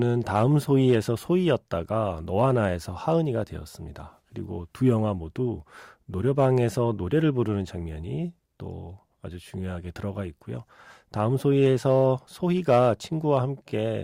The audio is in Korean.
다음 소이에서 소이였다가 너와 나에서 하은이가 되었습니다. 그리고 두 영화 모두 노래방에서 노래를 부르는 장면이 또 아주 중요하게 들어가 있고요. 다음 소희에서 소희가 친구와 함께